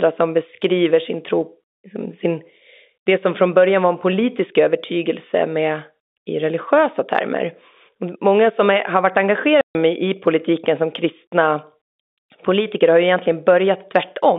som beskriver sin tro, liksom sin, det som från början var en politisk övertygelse med, i religiösa termer. Många som är, har varit engagerade med, i politiken som kristna politiker har ju egentligen börjat tvärtom.